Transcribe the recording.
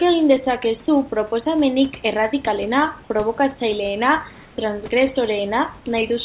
egin dezakezu proposamenik erradikalena, probokatzaileena, transgresoreena, nahi